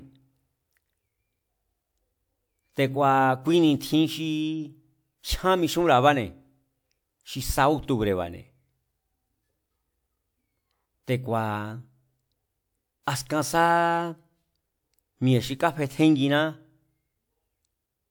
Te̱ku̱a̱ kui ni̱tjin xi jyán mixúnra̱abáne̱, xi sa óctubre̱ba̱ne̱, te̱ku̱a̱ askan sáá mi̱e̱ xi káfetjenginá,